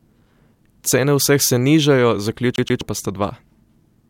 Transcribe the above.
Cene vseh se nižajo, zaključka pa sta dva.